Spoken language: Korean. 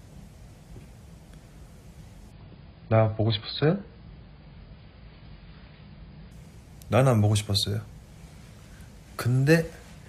나 보고 싶었어요? 나는 안 보고 싶었어요. 근데